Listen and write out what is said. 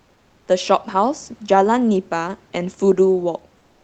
the Shophouse Jalan Nipah and Fudu Walk